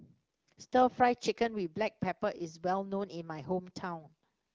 stir Fry Chicken with Black Pepper is well known in my hometown